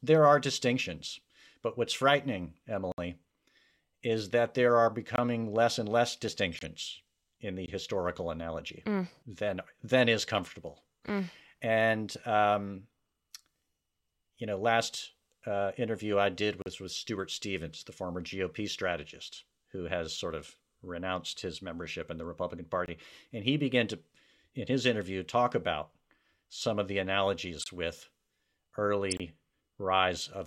There are distinctions, but what's frightening, Emily, is that there are becoming less and less distinctions in the historical analogy mm. than than is comfortable. Mm. And um, you know, last uh, interview I did was with Stuart Stevens, the former GOP strategist, who has sort of renounced his membership in the Republican Party. And he began to, in his interview, talk about some of the analogies with early rise of